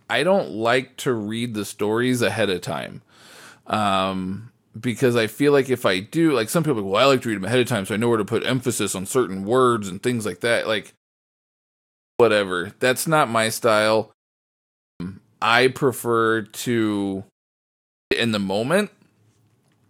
I don't like to read the stories ahead of time. Um, because I feel like if I do, like some people, like, well, I like to read them ahead of time so I know where to put emphasis on certain words and things like that. Like, whatever. That's not my style. Um, I prefer to it in the moment.